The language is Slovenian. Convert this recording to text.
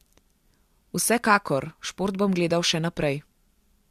Vsekakor, šport bom gledal še naprej.